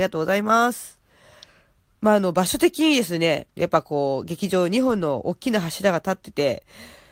がとうございます。まあ、あの、場所的にですね、やっぱこう、劇場2本の大きな柱が立ってて、